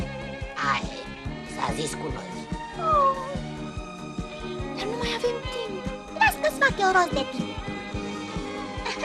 Aia S-a zis cu noi. Oh. foarte oros de tine.